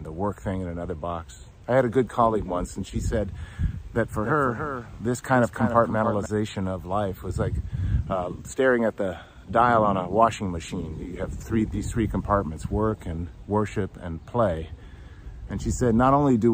the work thing in another box. I had a good colleague once and she said that for her, this kind of compartmentalization of life was like uh, staring at the dial on a washing machine. You have three these three compartments, work and worship and play. And she said, not only do